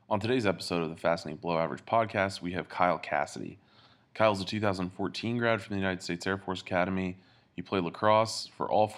On today's episode of the Fascinating Below Average podcast, we have Kyle Cassady. Kyle's a 2014 grad from the United States Air Force Academy. He played lacrosse for all